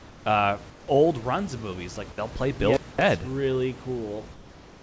uh, old runs of movies like they'll play Bill yeah, Ted really cool